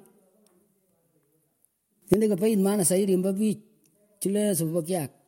endah kapait mana zaidi mbo pich chileh spapah kiyak